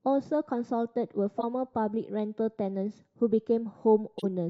also consulted were former public rental tenants who became home owners